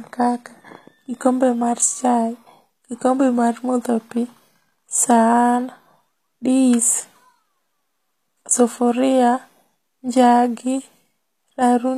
kaka lkikombe mar chae, kikombe mar modho pi, san, dis, sufuria, njagi, rarundi